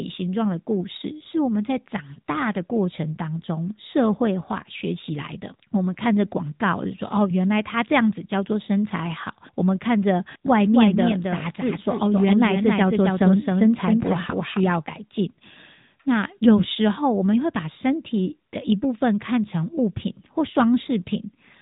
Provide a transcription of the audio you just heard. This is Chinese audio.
形状的故事，是我们在长大的过程当中社会化学习来的。我们看着广告说：“哦，原来他这样子叫做身材好。”我们看着外面的杂志说：“哦，原来这叫做身身材不好，需要改进。”那有时候我们会把身体的一部分看成物品或装饰品，